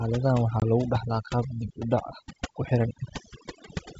Xaaladdan waxaa lagu dhaxlaa qaab dib u dhac ah oo ku xiran X.